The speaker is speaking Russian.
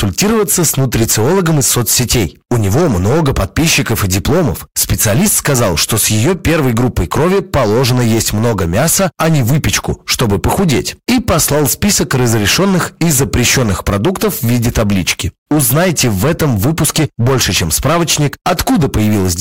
проконсультироваться с нутрициологом из соцсетей. У него много подписчиков и дипломов. Специалист сказал, что с ее первой группой крови положено есть много мяса, а не выпечку, чтобы похудеть. И послал список разрешенных и запрещенных продуктов в виде таблички. Узнайте в этом выпуске больше, чем справочник, откуда появилась